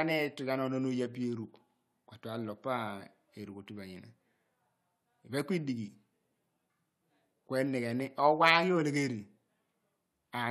ghan ufughan oma ado oye epe erugh ku aju alogh pa arugh ofu pho anyina ku iphem ku dighi ku enighem owa olegnen ahnu